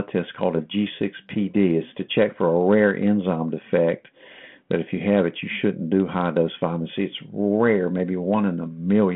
test called a G6PD. It's to check for a rare enzyme defect that if you have it, you shouldn't do high dose vitamin C. It's rare, maybe one in a million.